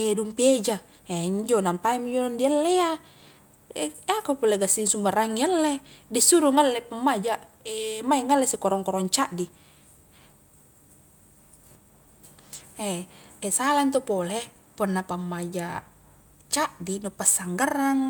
dumpi eja, injo nampai mi injo naung di alle iya, ako pole gassing sumbarangi alle di suro ngalle pammaja, mae ngalle isse korong-korong caddi, sala intu pole punna pammaja caddi nu pa sanggarrang